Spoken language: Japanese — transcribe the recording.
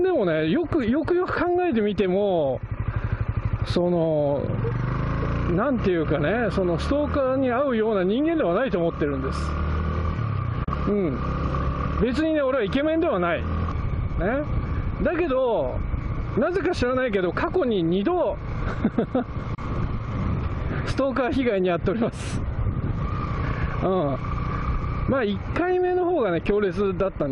でもねよくよくよく考えてみてもその何ていうかねそのストーカーに会うような人間ではないと思ってるんですうん別にね俺はイケメンではないねだけどなぜか知らないけど過去に2度トーカー被害に遭っておりますうんまあ1回目の方がね強烈だったん